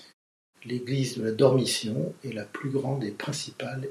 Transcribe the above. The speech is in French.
L'église de la dormition est la plus grande et principale